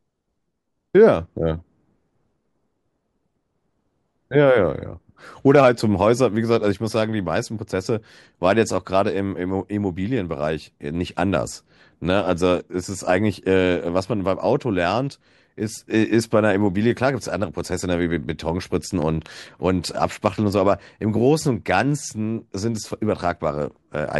Ja. ja. Ja, ja, ja. Oder halt zum Häuser, wie gesagt, also ich muss sagen, die meisten Prozesse waren jetzt auch gerade im, im Immobilienbereich äh, nicht anders. Ne? Also es ist eigentlich, äh, was man beim Auto lernt, ist, äh, ist bei einer Immobilie, klar gibt es andere Prozesse, ne, wie Betonspritzen und, und Abspachteln und so, aber im Großen und Ganzen sind es übertragbare äh,